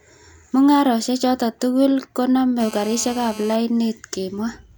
Mungarosiek choto tugul koname karisiek ab lainit", kimwa.